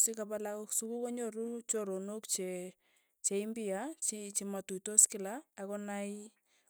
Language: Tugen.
sikapa lakok sukul konyoru choronok che cheimbia, chi chimatuitos kila akonai